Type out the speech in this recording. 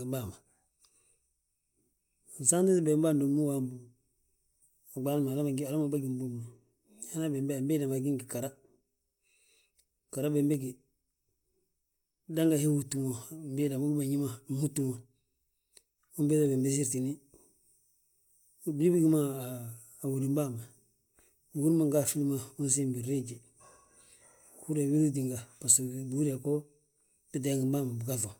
bàa ma. Nsaantiti bembe waamu, ɓaali ma hala ma bâgí mbo. Nyaana bembe mbiida ma gí ngi ghara, ghara bembege. Dango he húti mo mbiida huben ñi ma nhút mo. Unbbiŧa binbesirtini, ndi bigí mo a hódim bàa ma, bihúna nga a ffili ma unsiimi, binriiji, uhúri yaa wiluu tínga. Bihúra go binteengim bàa ma bigaŧu,